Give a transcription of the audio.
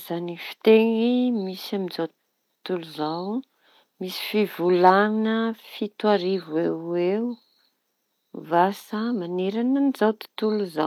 karazan'ny fiteny misy amin'izao tontolo izao misy fivolaña fito arivo eo ho eo vasa maneraña anizao tontolo izao.